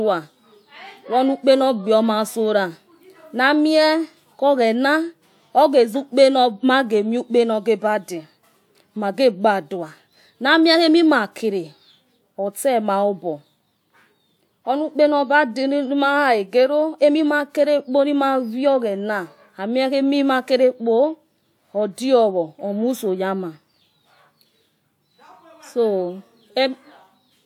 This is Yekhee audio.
woniukpe nogbio mausora namie oghena oge zukpe nor magemiu ukpe nogebade magebadua namie khemimakere otse maobo onukpenobade nimarakhege ro emimakerekpo nimahor oghena amie khemimakerekpo odiowo omuso yama so,